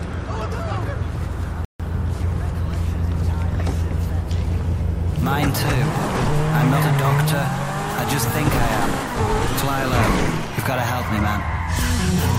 I just think I am. Fly You've got to help me, man.